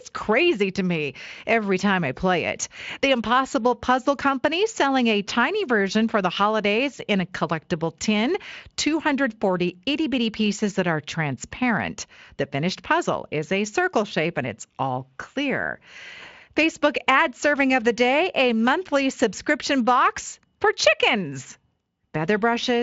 it's crazy to me every time I play it. The Impossible Puzzle Company selling a tiny version for the holidays in a collectible tin, 240 itty bitty pieces that are transparent. The finished puzzle is a circle shape and it's all clear. Facebook ad serving of the day, a monthly subscription box for chickens. Feather brushes,